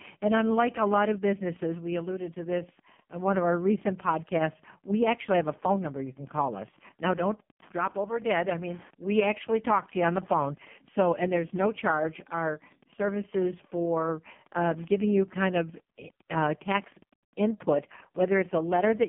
And unlike a lot of businesses, we alluded to this on one of our recent podcasts, we actually have a phone number you can call us. Now, don't drop over dead. I mean, we actually talked to you on the phone. So, and there's no charge. Our services for um, giving you kind of eh, uh, tax input, whether it's a letter that